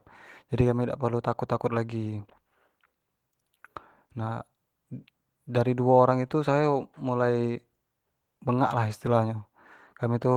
jadi kami dak perlu takut takut lagi, nah dari duo orang tu sayo mulai bengak lah istilah nyo kami